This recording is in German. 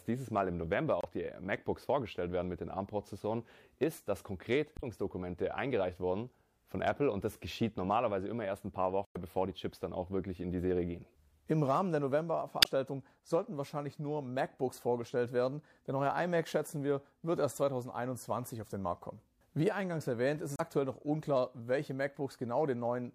dieses Mal im November auch die MacBooks vorgestellt werden mit den ARM-Prozessoren, ist, dass konkret Zertifizierungsdokumente eingereicht wurden, von Apple und das geschieht normalerweise immer erst ein paar Wochen bevor die Chips dann auch wirklich in die Serie gehen. Im Rahmen der November-Veranstaltung sollten wahrscheinlich nur MacBooks vorgestellt werden, denn euer iMac, schätzen wir, wird erst 2021 auf den Markt kommen. Wie eingangs erwähnt, ist es aktuell noch unklar, welche MacBooks genau den neuen